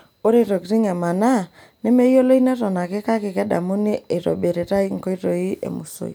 Ore tokitin emaana nemeyioloi neton ake kake kedamuni eitobiratai nkoitoi emusoi.